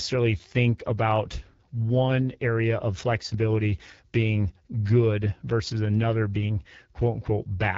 necessarily think about one area of flexibility being good versus another being quote unquote bad.